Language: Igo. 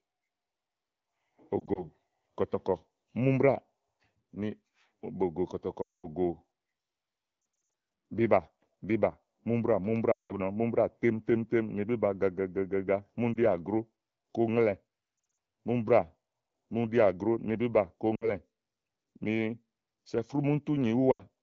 ògò kɔ̀tɔ̀kɔ̀ múmbráà ni bògò kɔ̀kɔ̀tɔ, bògò, bíbà bíbà, múmbráà múmbráà bù nɔ ni múmbráà tém tém tém, ni bí ba agagaa ga múnɖi àgró kó ŋlɛ́ɛ múmbráà múnɖi àgró bìba kó ŋlɛ́ɛ̀ ni sɛ̀ frúmúntú mèwú